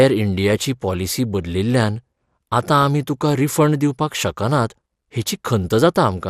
इंडियाची पॉलिसी बदलिल्ल्यान आतां आमी तुका रिफंड दिवपाक शकनात हेची खंत जाता आमकां.